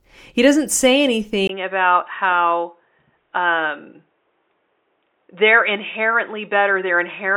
He doesn't say anything about how um, they're inherently better, they're inherently